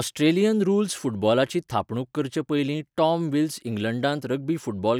Australian rules फुटबॉलाची थापणूक करचे पयलीं टॉम विल्स इंग्लंडांत रग्बी फुटबॉल